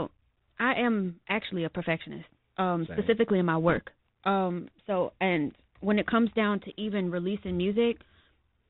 I am actually a perfectionist, um, specifically in my work. Um, so and when it comes down to even releasing music,